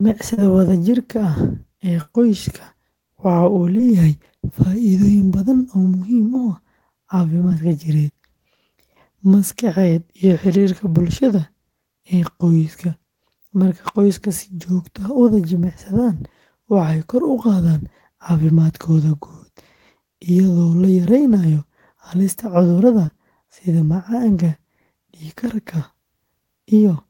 Jimicsiga wadajirka ah ee qoyska waxa uu leeyahay faa’iidooyin badan oo muhiim u ah caafimaadka jireed, maskaxeed iyo xiriirka bulshada ee qoyska. Marka qoyska si joogto ah u wada jimicsadaan, waxay kor u qaadaan caafimaadkooda guud, iyadoo la yareynayo halista cudurrada sida macaanka, dhiig karka, iyo